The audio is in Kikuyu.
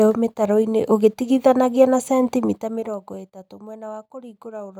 mĩtaroinĩ ũgĩtigithũkanagia na sentimita mĩrongo ĩtatũ mwena wa kũringũra